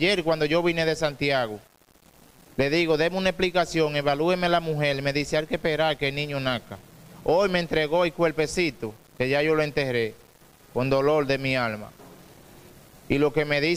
Ayer cuando yo vine de Santiago, le digo, deme una explicación, evalúeme la mujer. Me dice, hay que esperar que el niño naca. Hoy me entregó el cuerpecito, que ya yo lo enterré, con dolor de mi alma. Y lo que me